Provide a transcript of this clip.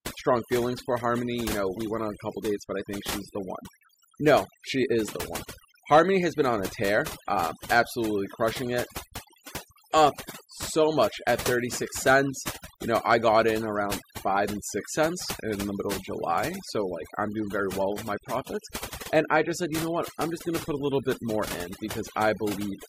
strong feelings for Harmony. You know, we went on a couple dates, but I think she's the one. No, she is the one. Harmony has been on a tear, um, absolutely crushing it. Up so much at 36 cents. You know, I got in around five and six cents in the middle of July. So, like, I'm doing very well with my profits. And I just said, you know what? I'm just going to put a little bit more in because I believe